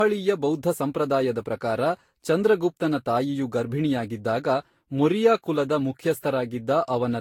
ಸಿಂಹಳೀಯ ಬೌದ್ಧ ಸಂಪ್ರದಾಯದ ಪ್ರಕಾರ, ಚಂದ್ರಗುಪ್ತನ ತಾಯಿಯು ಗರ್ಭಿಣಿಯಾಗಿದ್ದಾಗ, ಮೊರಿಯಾ ಕುಲದ ಮುಖ್ಯಸ್ಥರಾಗಿದ್ದ ಅವನ